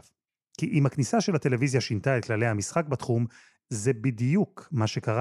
כי אם הכניסה של הטלוויזיה שינתה את כללי המשחק בתחום, זה בדיוק מה שקרה